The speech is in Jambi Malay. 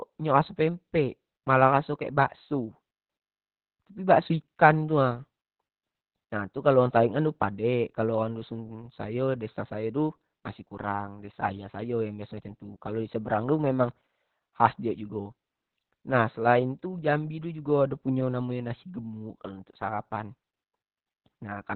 raso pempek malah raso kek bakso, tapi bakso ikan tu na, nah kalo orang tarik an tu padek orang dusun sayo desa sayo tu masih kurang desa ayah sayo yang biaso macam tu, desa seberang tu memang khas diok jugo, selain tu jambi tu jugo ado namo nyo nasi gemuk kalo untuk sarapan nah